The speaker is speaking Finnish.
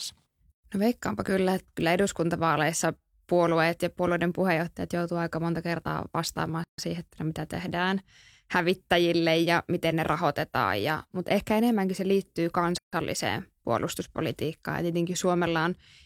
No veikkaanpa kyllä, että kyllä eduskuntavaaleissa puolueet ja puolueiden puheenjohtajat joutuu aika monta kertaa vastaamaan siihen, että no, mitä tehdään hävittäjille ja miten ne rahoitetaan. Ja, mutta ehkä enemmänkin se liittyy kansalliseen puolustuspolitiikkaan. Ja tietenkin Suomella on